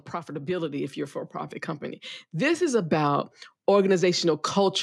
profitability if you're a for profit company. This is about organizational cultures